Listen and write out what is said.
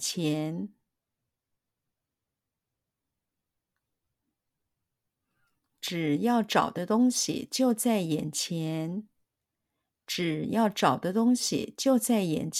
前。只要找的东西就在眼前。只要找的东西就在眼